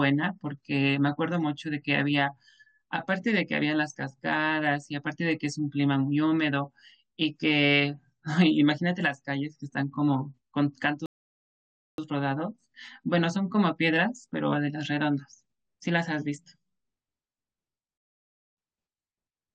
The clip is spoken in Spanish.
buena porque me acuerdo mucho de que había, aparte de que habían las cascadas y aparte de que es un clima muy húmedo y que, ay, imagínate las calles que están como con cantos rodados. Bueno, son como piedras, pero de las redondas. Sí las has visto.